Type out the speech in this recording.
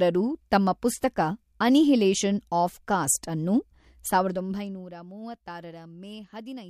ತಮ್ಮ ಪುಸ್ತಕ ‘annihilation of ಕಾಸ್ಟ್’ಅನ್ನು ಸಾವಿರದ ಒಂಬೈನೂರ ಮೂವತ್ತಾರರ ಮೇ